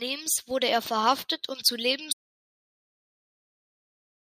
Unternehmens wurde er verhaftet und zu lebenslangem